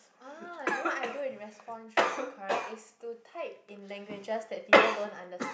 ah you know what I do in response right correct is to type in languages that people don't understand